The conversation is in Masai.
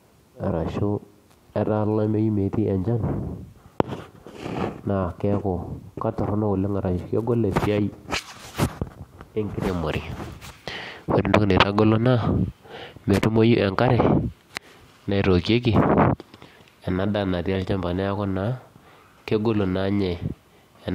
arashuu etaa olameyu metaa metii enchan naa keeku ketorono oleng' aashu kegol esiai enkiremore ore entoki naitagolo naa metumoi enkare naitookieki ena daa natii olchamba neeku naa kegolu naa ninye